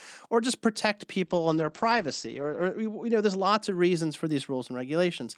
or just protect people and their privacy, or, or you know, there's lots of reasons for these rules and regulations.